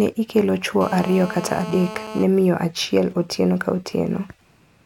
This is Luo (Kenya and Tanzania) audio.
ne ikelo chwo ariyo kata adek ne miyo achiel otieno ka otieno.